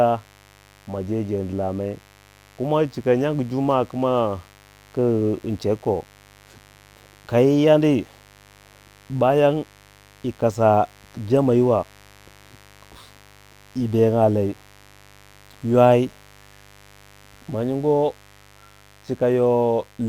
ma jee- jeendi lamou kuma chika nyang jumaa ku ma chegu ko kayi yandi bayan yi kasa jama yiwa yi bengya lei ywai ma nyingu wei chika yo